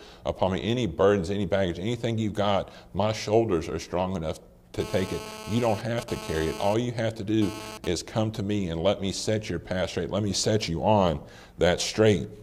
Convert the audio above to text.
upon me. Any burdens, any baggage, anything you've got, my shoulders are strong enough to take it. You don't have to carry it. All you have to do is come to me and let me set your path straight. Let me set you on that straight